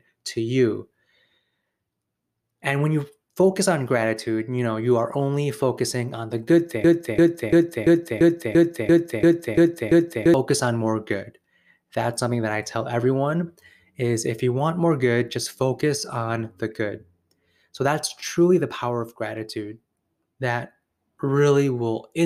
to you. And when you focus on gratitude, you know, you are only focusing on the good focus on more good. That's something that I tell everyone is if you want more good, just focus on the good. So that's truly the power of gratitude that really will